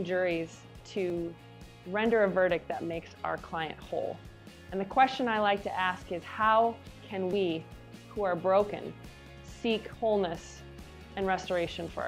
juries to render a verdict that makes our client whole. And the question I like to ask is how can we, who are broken, seek wholeness and restoration for our